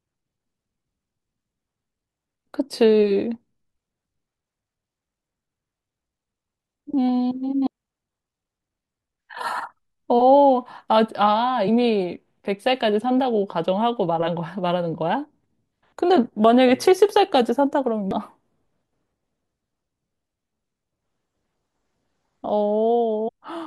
그치. 음, 어, 아, 아, 이미 100살까지 산다고 가정하고 말한 거야, 말하는 거야? 근데 만약에 70살까지 산다 그러면 젊잖아. 어,